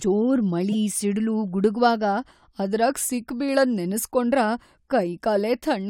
ಜೋರ್‌ ಮಳಿ ಸಿಡಲು ಗುಡಗ್‌ವಾಗ ಅದ್ರಾಗ್ ಸಿಕ್‌ಬೀಳದ್‌ ನೆನಸ್ಕೊಂಡ್ರ ಕೈಕಾಲೇ